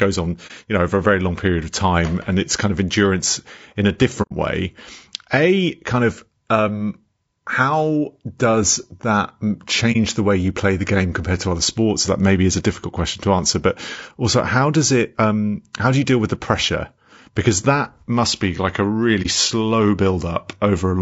goes on, you know, over a very long period of time, and it's kind of endurance in a different way. A kind of um, how does that change the way you play the game compared to other sports? That maybe is a difficult question to answer, but also how does it? Um, how do you deal with the pressure because that must be like a really slow build up over a